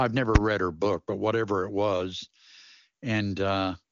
I've never read her book, but whatever it was, and uh,